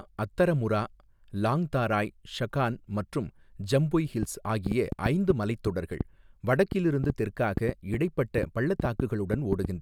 அத்தரமுரா, லாங்தாராய், ஷகான் மற்றும் ஜம்புய் ஹில்ஸ் ஆகிய ஐந்து மலைத்தொடர்கள் வடக்கிலிருந்து தெற்காக, இடைப்பட்ட பள்ளத்தாக்குகளுடன் ஓடுகின்றன,